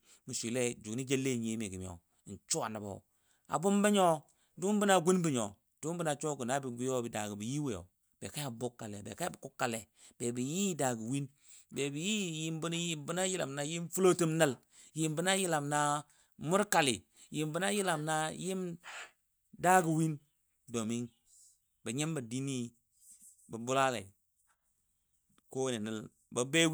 mə swiLe Jonɨ jeiLe nyiYomɨ gə mə yo n suwa nəbo. A bumbənyo, doom bəna gun bə nyo, doom bə na suwagə ka bə bugkaLe, be kabə kukkaLe beba Yɨ daa gɔ win, be bə yɨ yɨm bə nəL Yɨm bəna yəlam na- murkaLɨ bə bioLaLei bə be